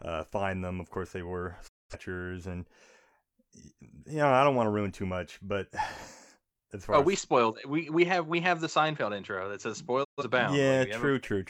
uh, find them. Of course, they were snatchers, and you know I don't want to ruin too much, but as far oh, as, we spoiled. It. We we have we have the Seinfeld intro that says spoilers abound. Yeah, like true, true,